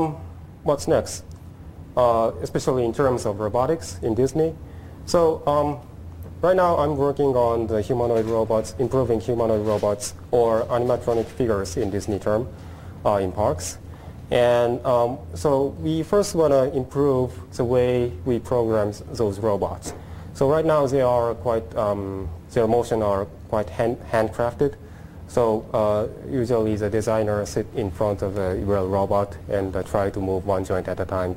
what's next? Uh, especially in terms of robotics in Disney. So um, right now I'm working on the humanoid robots, improving humanoid robots or animatronic figures in Disney term uh, in parks. And um, so we first want to improve the way we program those robots. So right now they are quite, um, their motion are quite hand handcrafted. So uh, usually the designer sit in front of a real robot and uh, try to move one joint at a time